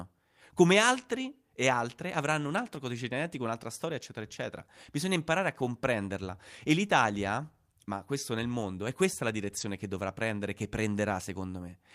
Come altri e altre avranno un altro codice genetico, un'altra storia, eccetera, eccetera. Bisogna imparare a comprenderla. E l'Italia, ma questo nel mondo, è questa la direzione che dovrà prendere, che prenderà secondo me,